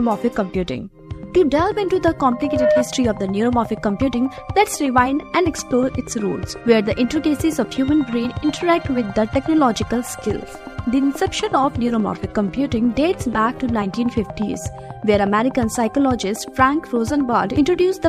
Neuromorphic Computing To delve into the complicated history of the neuromorphic computing, let's rewind and explore its roots, where the intricacies of human brain interact with the technological skills. The inception of neuromorphic computing dates back to 1950s, where American psychologist Frank Rosenblatt introduced the